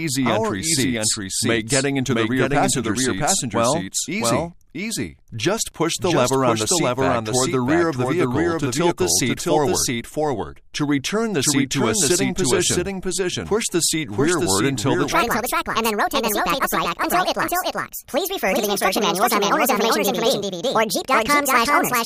Our easy entry seats make getting into the rear passenger seats, well, easy. Just push the lever on the seat back toward the rear of the vehicle to tilt the seat forward. To return the seat to a sitting position, push the seat rearward until the track locks, and then rotate the seat back upright until it locks. Please refer to the instruction manuals on the Owner's Information DVD or jeep.com/owners